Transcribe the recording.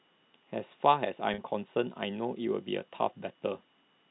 as far as I'm concerned I know IT will be A tough battle